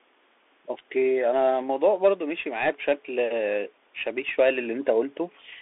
اوكي انا الموضوع برضو مشي معايا بشكل آه، شبيه شويه للي انت قلته